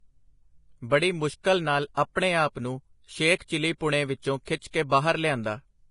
ਬੜੀ ਮੁਸ਼ਕਲ ਨਾਲ ਆਪਣੇ ਆਪ ਨੂੰ ਸ਼ੇਖ-ਚਿੱਲੀਪੁਣੇ ਵਿਚੋਂ ਖਿਚ ਕੇ ਬਾਹਰ ਲਿਆਂਦਾ.